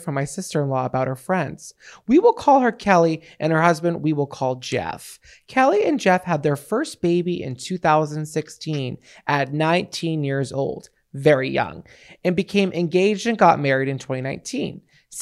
from my sister in law about her friends. We will call her Kelly, and her husband we will call Jeff. Kelly and Jeff had their first baby in 2016 at 19 years old, very young, and became engaged and got married in 2019.